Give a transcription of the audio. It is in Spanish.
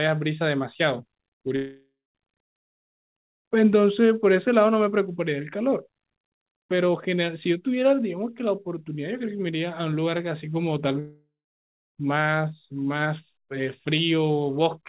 playas brisa demasiado, pues Entonces, por ese lado no me preocuparía del calor. Pero general, si yo tuviera, digamos que la oportunidad, yo creo que me iría a un lugar que así como tal más, más eh, frío,